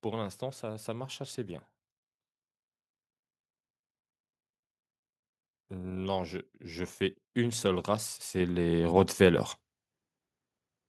pour l'instant, ça, ça marche assez bien. Non, je, je fais une seule race, c'est les Rottweiler.